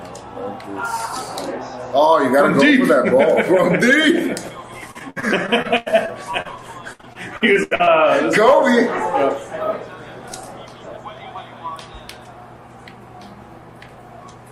Oh, you gotta From go deep. for that ball. From deep. he was like, ah. Kobe.